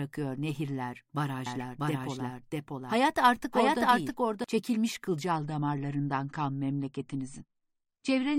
bırakıyor nehirler, barajlar, depolar. Hayat artık orada değil, çekilmiş kılcal damarlarından kan memleketinizin. Çevrenizdeki